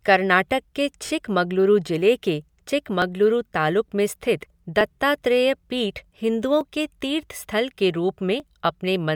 कर्नाटक के चिकमगलुरु जिले के चिकमगलुरु तालुक में स्थित दत्तात्रेय पीठ हिंदुओं के तीर्थ स्थल के रूप में अपने